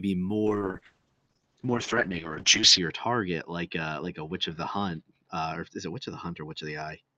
more more threatening or a juicier target like a like a witch of the hunt, uh, or is it witch of the hunt or witch of the eye?